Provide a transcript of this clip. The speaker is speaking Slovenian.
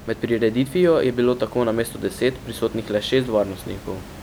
Med prireditvijo je bilo tako namesto deset, prisotnih le šest varnostnikov.